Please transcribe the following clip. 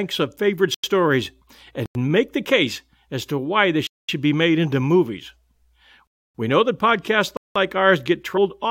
of favorite stories and make the case as to why they should be made into movies. We know that podcasts like ours get trolled